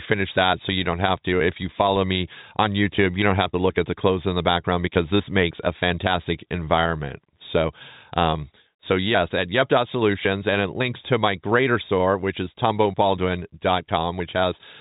finish that so you don't have to. If you follow me on YouTube, you don't have to look at the clothes in the background because this makes a fantastic environment. So, um, so yes, at yep.solutions, and it links to my greater store, which is tombobaldwin.com, which has